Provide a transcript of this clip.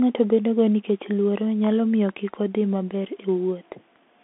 ng'ato bedogo nikech luoro, nyalo miyo kik odhi maber e wuoth.